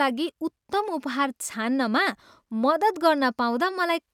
लागि उत्तम उपहार छान्नमा मदत गर्न पाउँदा मलाई